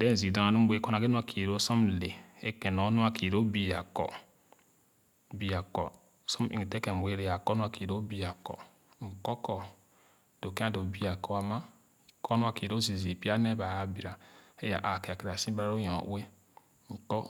Then zii dorna nu ē wɛɛ kɔ naghe nɔ’a kii loo na bii akɔ’bii akɔ sor m igiten ken m bee le a kɔ nu a kii loo bii akɔr m kɔ kɔ doo kèn a doo bii akɔ’ ama m kɔ nu a kii loo zii zii pya nee ba aa bira ē āā kere si bara loo nyoue m kɔ